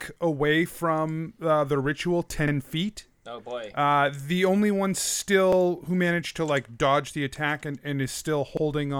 away from uh, the ritual ten feet. Oh boy! Uh, the only one still who managed to like dodge the attack and, and is still holding